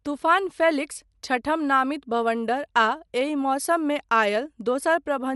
तूफान फेलिक्स, छठम नामित बवण्डर आ एहि मौसममे आयल दोसर प्रभञ्जन